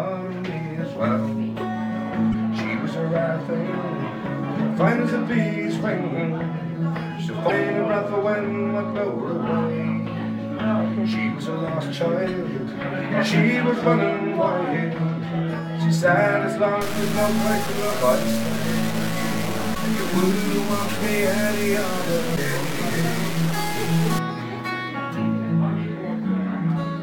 not as well. She was a right thing finds a bee's wing. She'll find a breath of wind that blow She was a lost child, she was running wild. She said, as long as there's no price of love, i would stay. And you wouldn't want me any other way.